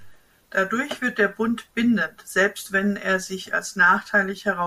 Dadurch wird der Bund bindend, selbst wenn er sich als nachteilig